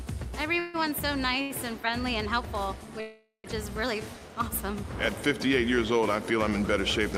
Everyone's so nice and friendly and helpful, which is really awesome. At 58 years old, I feel I'm in better shape than